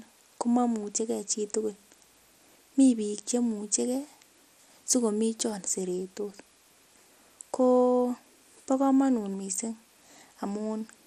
ko momuchegee chitugul mii biik chemuchegee sikomii chon seretos kobo komonut missing amun